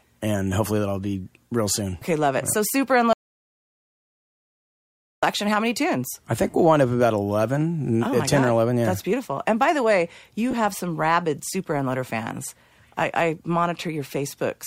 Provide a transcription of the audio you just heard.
and hopefully that'll be real soon. Okay, love it. Right. So Super Unloader collection. How many tunes? I think we'll wind up about 11, oh 10 God. or 11, yeah. That's beautiful. And by the way, you have some rabid Super Unloader fans. I, I, monitor your Facebook